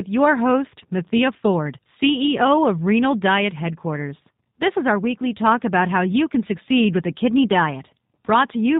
your host, Mathea Ford, CEO of Renal Diet Headquarters. This is our weekly talk about how you can succeed with a kidney diet. Brought to you